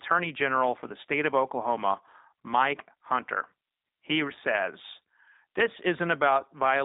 Attorney General for the state of Oklahoma, Mike Hunter. He says, This isn't about